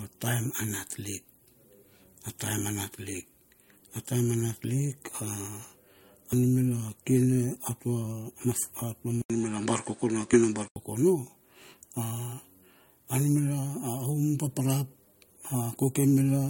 a time a nat lik a time, a nat lik. A tiem ant lik a numila kine atua naf a tua numila bar kokono na bar kokono a a numila a umubap rap, a kokoe mila